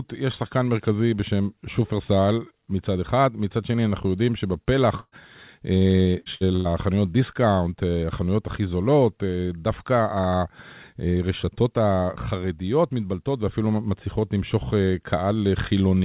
יש שחקן מרכזי בשם שופרסל מצד אחד, מצד שני אנחנו יודעים שבפלח אה, של החנויות דיסקאונט, אה, החנויות הכי זולות, דווקא הרשתות החרדיות מתבלטות ואפילו מצליחות למשוך קהל חילוני,